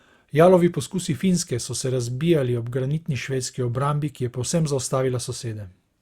Jalovi poskusi Finske so se razbijali ob granitni švedski obrambi, ki je povsem zaustavila sosede.